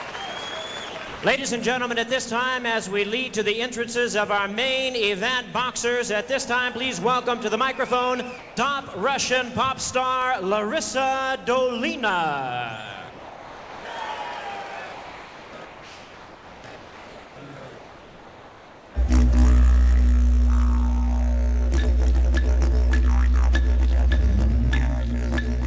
Ladies and gentlemen, at this time, as we lead to the entrances of our main event boxers, at this time, please welcome to the microphone top Russian pop star Larissa Dolina.